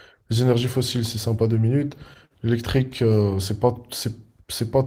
les énergies fossiles, c'est sympa deux minutes. L'électrique, euh, c'est pas, c'est, c'est pas